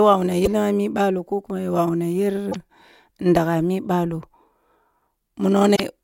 wawu na mbilim a mi balo ko kuma ya wawuna ndaga a mi balo, ku ma nono